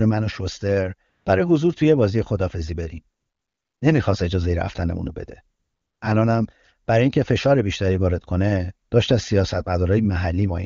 من و شوستر برای حضور توی بازی خدافزی بریم نمیخواست اجازه رفتنمون رو بده الانم برای اینکه فشار بیشتری وارد کنه داشت از سیاستمدارای محلی مایه